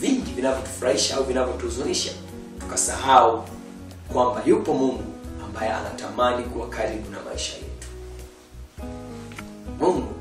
vingi vinavyotufurahisha au vinavyotuhuzunisha, tukasahau kwamba yupo Mungu ambaye anatamani kuwa karibu na maisha yetu. Mungu